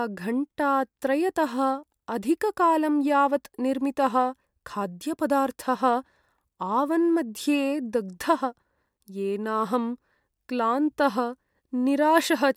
घण्टात्रयतः अधिककालं यावत् निर्मितः खाद्यपदार्थः आवन् मध्ये दग्धः, येनाहं क्लान्तः निराशः